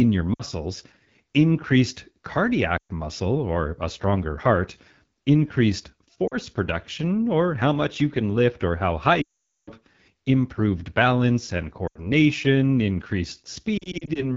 in your muscles, increased cardiac muscle or a stronger heart, increased force production, or how much you can lift or how high you jump, improved balance and coordination, increased speed,